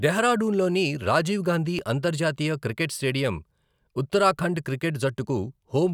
డెహ్రాడూన్లోని రాజీవ్ గాంధీ అంతర్జాతీయ cricket stadium Uttarakhand cricket జట్టుకు home